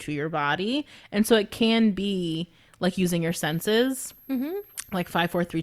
to your body. And so it can be like using your senses. Mm-hmm like five, four, three,